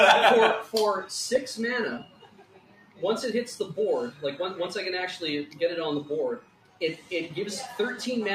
for, for six mana, once it hits the board, like once I can actually get it on the board, it, it gives 13